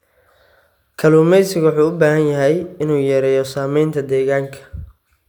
Kalluumeysiga wuxuu u baahan yahay inuu yareeyo saameynta deegaanka.